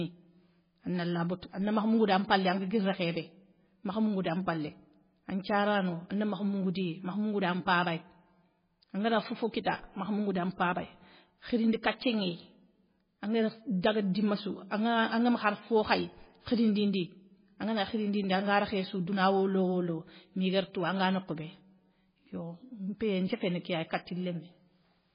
ananla botou anamakha mounguou dan mpalé anga guiri rékhé bé makha moungou da mpalé an nthiarano anamakha moungou diya makha moungou da mpabay angana fofokita makh moungou da mpabay khirindi kathié nŋey anguér daga dima sou angana angam khar fo khay, khirindindi, angana khirindindi anga rékhé sou douna wo lowolo, miguér tou anga nokhou bé yo mpéyé nthiéfé ni kéya kati léemé.